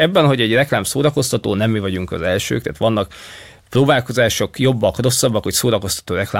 Ebben, hogy egy reklám szórakoztató, nem mi vagyunk az elsők, tehát vannak próbálkozások jobbak, rosszabbak, hogy szórakoztató reklámok